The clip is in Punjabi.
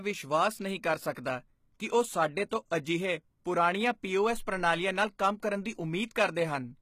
ਵਿਸ਼ਵਾਸ ਨਹੀਂ ਕਰ ਸਕਦਾ ਕਿ ਉਹ ਸਾਡੇ ਤੋਂ ਅਜਿਹੇ ਪੁਰਾਣੀਆਂ ਪੀ.ਓ.ਐੱਸ. ਪ੍ਰਣਾਲੀਆਂ ਨਾਲ ਕੰਮ ਕਰਨ ਦੀ ਉਮੀਦ ਕਰਦੇ ਹਨ।